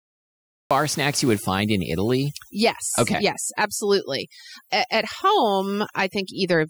bar snacks you would find in Italy? Yes. Okay. Yes, absolutely. A- at home, I think either of